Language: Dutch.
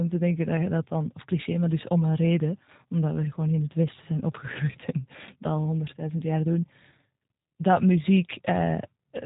om te denken dat je dat dan, of cliché, maar dus om een reden, omdat we gewoon in het Westen zijn opgegroeid en dat al honderdduizend jaar doen, dat muziek eh, eh,